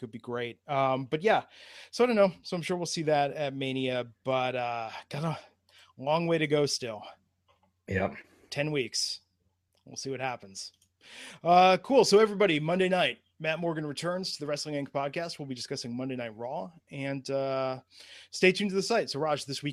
could be great. Um, but yeah, so I don't know. So I'm sure we'll see that at Mania, but uh, got a long way to go still. Yep. 10 weeks. We'll see what happens. Uh, cool. So everybody, Monday night, Matt Morgan returns to the Wrestling Inc. podcast. We'll be discussing Monday Night Raw and uh, stay tuned to the site. So, Raj, this